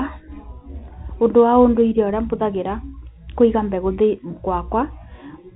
ũndũ wa ũndũire ũrĩa bũthagĩra nĩ kũiga mbegũ gwakwa